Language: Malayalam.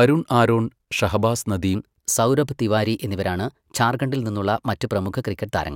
വരുൺ ആരോൺ, ഷഹബാസ് നദീം, സൗരഭ് തിവാരി എന്നിവരാണ് ഝാർഖണ്ഡിൽ നിന്നുള്ള മറ്റ് പ്രമുഖ ക്രിക്കറ്റ് താരങ്ങൾ.